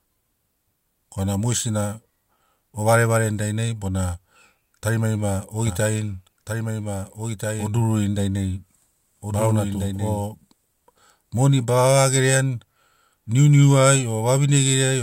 korana mogesi o varevare dainai bona tarimari o gitarini o duruani dainai barau na tu oo- moni bavaga gereani niuniu ai o vavine geriai